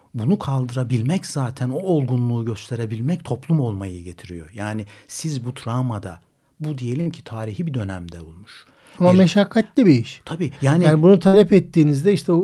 bunu kaldırabilmek zaten o olgunluğu gösterebilmek toplum olmayı getiriyor. Yani siz bu travmada bu diyelim ki tarihi bir dönemde olmuş. Ama bir, meşakkatli bir iş. Tabii yani. Yani bunu talep ettiğinizde işte o